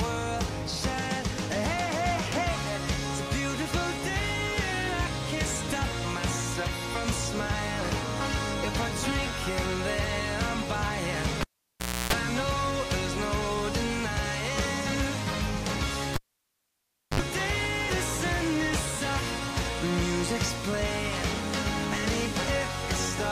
world it's a beautiful day, and I can't stop myself from smiling. If I drink in there.